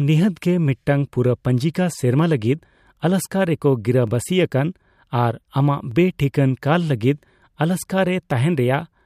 ᱱᱤᱦᱟᱹᱛ ᱜᱮ ᱢᱤᱫᱴᱟᱝ ᱯᱩᱨᱟᱹ ᱯᱚᱧᱡᱤᱠᱟ ᱥᱮᱨᱢᱟ ᱞᱟᱹᱜᱤᱫ ᱟᱞᱟᱥᱠᱟ ᱨᱮᱠᱚ ᱜᱤᱨᱟᱹᱵᱟᱥᱤ ᱟᱠᱟᱱ ᱟᱨ ᱟᱢᱟᱜ ᱵᱮᱼᱴᱷᱤᱠᱟᱹᱱ ᱠᱟᱞ ᱞᱟᱹᱜᱤᱫ ᱟᱞᱟᱥᱠᱟ ᱨᱮ ᱛᱟᱦᱮᱸᱱ ᱨᱮᱭᱟᱜ